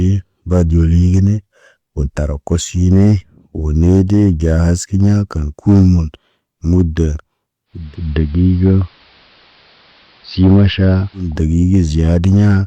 yi, baɟoli ge ne. Wo tar kosoyine, wo nedee ɟa haskiɲa kan kunun, mudə degigə. Simaʃa, kun degigə ziyadiɲa,